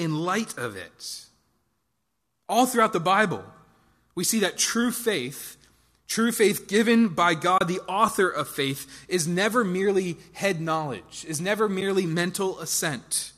in light of it. All throughout the Bible, we see that true faith, true faith given by God, the author of faith, is never merely head knowledge, is never merely mental assent.